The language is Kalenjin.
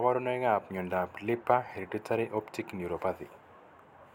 kaborunoikap miondop Leber hereditary optic neuropathy?